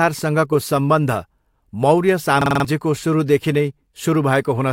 संसारसँगको सम्बन्ध मौर्य साम्राज्यको सुरुदेखि नै सुरु भएको हुन